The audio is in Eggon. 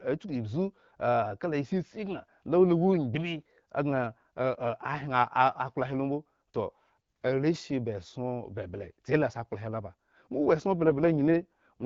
achuku idzu kala isisi gŋa lowa anmgbibi a gŋa ahyen akpla a akpla tse lasi are he